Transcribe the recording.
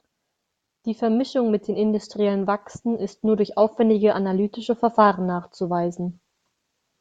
Die Vermischung mit den industriellen Wachsen ist nur durch aufwändige analytische Verfahren nachzuweisen.